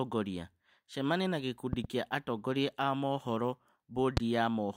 Ũtongoria : cemania na gĩkundi kĩa atongoria a mohoro: bũndi ya